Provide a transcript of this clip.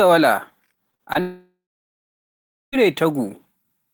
walaa, amfirai taagu